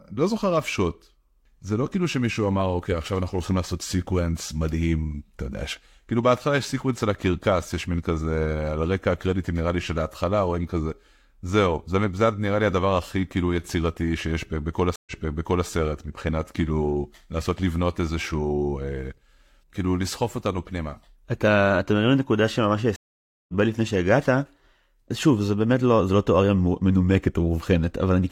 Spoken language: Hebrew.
לא זוכר אף שוט. זה לא כאילו שמישהו אמר, אוקיי, עכשיו אנחנו הולכים לעשות סיקוונס מדהים, אתה יודע, ש... כאילו בהתחלה יש סיקוונס על הקרקס, יש מין כזה, על רקע הקרדיטים נראה לי של ההתחלה, רואים כזה זהו, זה, זה נראה לי הדבר הכי כאילו יצירתי שיש בכל הסרט, מבחינת כאילו לעשות לבנות איזשהו, אה, כאילו לסחוף אותנו פנימה. אתה, אתה מרים נקודה שממש העסיקה הרבה לפני שהגעת. שוב, זה באמת לא, זה לא תיאוריה מנומקת או מובחנת, אבל אני